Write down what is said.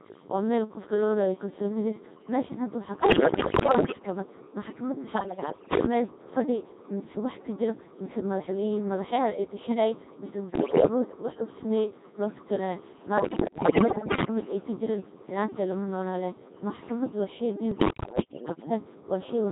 wa meel Qoofka lorathiyoh kalsonitha mesha hada waxakasicdoh wa maxkamat. maxakamat waxaladaha meel fade mise waxkajiroh mise madaxweyni madaxayahi aytashanayin mise ruxx wa u sameeye maantathan lajokoh meel maxkamat inkajirin laantetha malanolani karo, maxkamat wa sheey muhim wa sheey lo bahanyahoo wa sheey